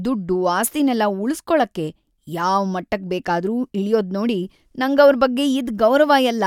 ದುಡ್ಡು, ಆಸ್ತಿನೆಲ್ಲ ಉಳುಸ್ಕೊಳಕ್ಕೆ ಯಾವ್‌ ಮಟ್ಟಕ್‌ ಬೇಕಾದ್ರೂ ಇಳ್ಯೋದ್ನೋಡಿ ನಂಗವ್ರ್‌ ಬಗ್ಗೆ ಇದ್ದ್‌ ಗೌರವಯೆಲ್ಲ